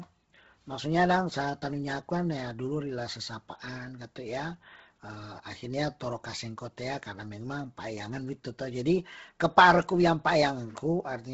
maksudnya dang sa tanu nyaku kan ya dulu rila sesapaan katu ya, akhirnya tolokaseng kote ya karna memang payangan witu to, jadi kepar ku ya payangku